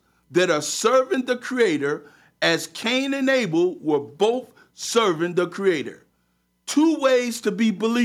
that are serving the Creator, as Cain and Abel were both serving the Creator. Two ways to be